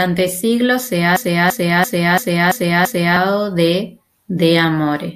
Durante siglos se ha significado de "De Amore".